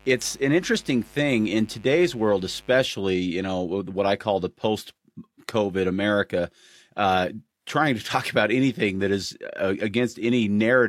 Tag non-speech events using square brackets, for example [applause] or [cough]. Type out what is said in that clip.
It's an interesting thing in today's world, especially, you know, what I call the post COVID America. Uh, trying to [laughs] talk about anything that is uh, against any narrative